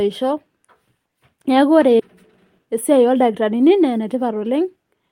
ook. Neaku oree esiai oldakitarini naa enetipat oleng